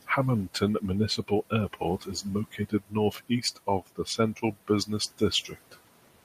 Hammonton Municipal Airport is located northeast of the central business district.